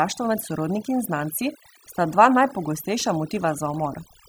sovraštvo med sorodniki in znanci sta dva najpogostejša motiva za umor.